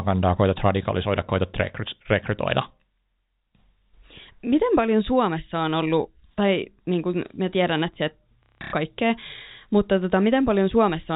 propagandaa, koitat radikalisoida, koitat rekry, rekrytoida. Miten paljon Suomessa on ollut, tai niin kuin me tiedän, että et tiedä kaikkea, mutta tota, miten paljon Suomessa